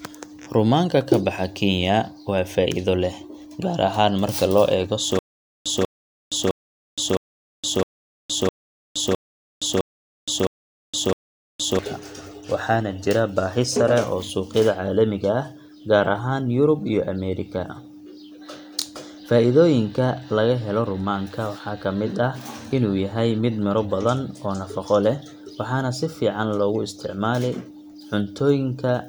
Rumaanka ka baxa Kenya waa faa'iido leh, gaar ahaan marka loo eego rumaanka, waxaana jira baahi sare oo suuqyada caalamiga ah, gaar ahaan Yurub iyo Ameerika. Faa’iidooyinka laga helo rumaanka waxaa ka mid ah in uu yahay mid miro badan oo nafaqo leh, waxaana si fiican loogu isticmaalaa cuntooyinka